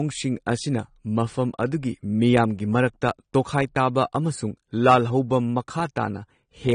ꯊꯧꯑꯣꯡꯁꯤꯡ ꯑꯁꯤꯅ ꯃꯐꯝ ꯑꯗꯨꯒꯤ ꯃꯤꯌꯥꯝꯒꯤ ꯃꯔꯛꯇ ꯇꯣꯈꯥꯏ ꯇꯥꯕ ꯑꯃꯁꯨꯡ ꯂꯥꯜꯍꯧꯕ ꯃꯈꯥ ꯇꯥꯅ